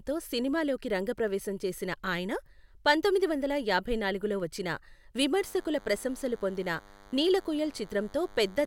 సినిమాలోకి రంగప్రవేశం చేసిన ఆయన, పంతొమ్మిది వందల యాభై నాలుగులో వచ్చిన విమర్శకుల ప్రశంసలు పొందిన నీలకుయిల్ చిత్రంతో పెద్ద